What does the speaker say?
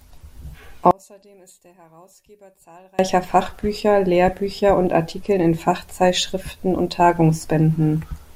Außerdem ist der Herausgeber zahlreicher Fachbücher, Lehrbücher und Artikeln in Fachzeitschriften und Tagungsbänden.